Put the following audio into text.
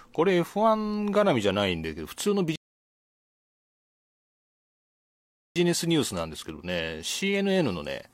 これ F1 絡みじゃないんだけど、普通のビジネスニュースなんですけどね、CNN のね、